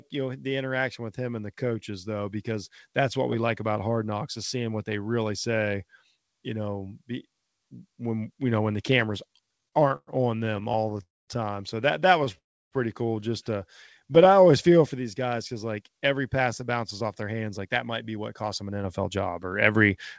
you know the interaction with him and the coaches though because that's what we like about Hard Knocks is seeing what they really say. You know, be, when you know when the camera's aren't on them all the time. So that that was pretty cool. Just uh, but I always feel for these guys because like every pass that bounces off their hands, like that might be what costs them an NFL job, or every